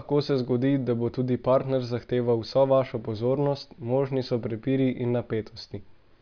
lahko se zgodi, da bo tudi partner zahteval vso vašo pozornost, možni so prepiri in napetosti.